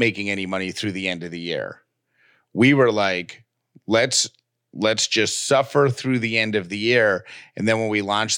making any money through the end of the year. We were like, let's let's just suffer through the end of the year. And then when we launched